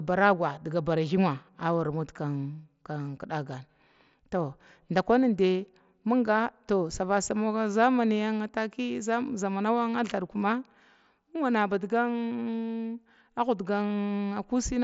baraga diga bar gyunwa awara muda kin kin dagana to dakun dai muga to savasig dama zamaniya taki zamana thaɗa kuma munga badgan an hudga kusina